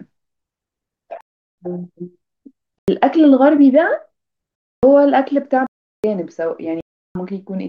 آه، الاكل الغربي ده هو الاكل بتاع الاجانب سواء يعني ممكن يكون